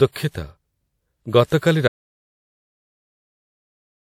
ଦୁଃଖିତ, ଗତକାଲି